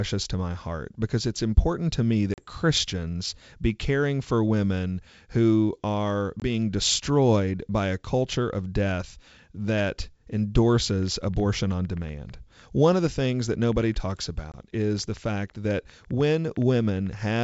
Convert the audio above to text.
precious to my heart because it's important to me that Christians be caring for women who are being destroyed by a culture of death that endorses abortion on demand. One of the things that nobody talks about is the fact that when women have